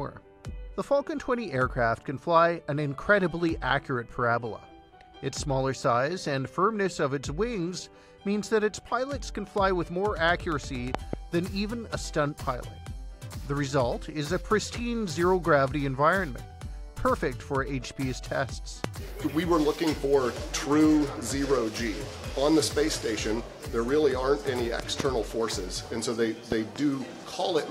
The Falcon 20 aircraft can fly an incredibly accurate parabola. Its smaller size and firmness of its wings means that its pilots can fly with more accuracy than even a stunt pilot. The result is a pristine zero-gravity environment, perfect for HP's tests. We were looking for true zero G. On the space station, there really aren't any external forces, and so they, they do call it